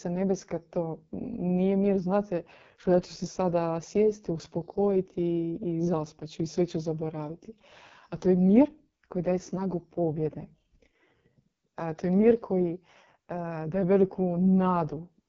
nebeska, to nije mir, znate, što ja ću se sada sjesti, uspokojiti i zaspaću i sve ću zaboraviti. A to je mir koji daje snagu pobjede. A to je mir koji E, daje veliku nadu,